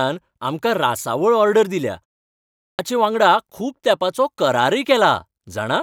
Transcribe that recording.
आमकां रासवळ ऑर्डर दिल्या तांचेवांगडा खूब तेंपाचो करारय केला, जाणा!